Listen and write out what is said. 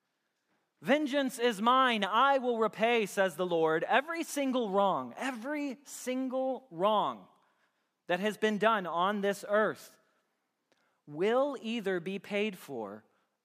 Vengeance is mine, I will repay, says the Lord. Every single wrong, every single wrong that has been done on this earth will either be paid for